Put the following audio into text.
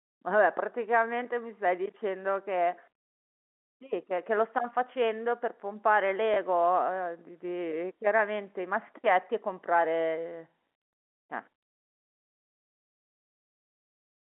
vabbè, praticamente mi stai dicendo che Sì, che, che lo stanno facendo per pompare l'ego, eh, di, di- chiaramente i maschietti e comprare... eh,